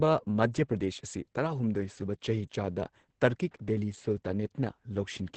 ꯃꯙ꯭ꯌ ꯄ꯭ꯔꯗꯦꯁ ꯑꯁꯤ ꯇꯔꯥꯍꯨꯝꯗꯣꯢ ꯁꯨꯕ ꯆꯍꯤꯆꯥꯗ ꯇꯔꯀꯤꯛ ꯗꯦꯜꯂꯤꯅ ꯁꯨꯜꯇꯥꯅꯦꯠꯅ ꯂꯧꯁꯤꯟꯈꯤ꯫